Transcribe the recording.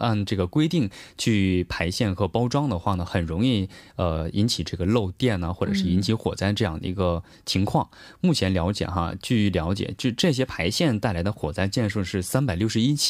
按这个规定去排线和包装的话呢，很容易呃引起这个漏电呢，或者是引起火灾这样的一个情况。目前了解哈，据了解就这些排线带来的火灾件数是三百六十一起，